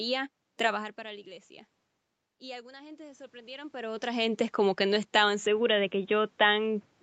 quería trabajar para la iglesia. Y alguna gente se sorprendieron, pero otras gentes como que no estaban seguras de que yo tan pequeña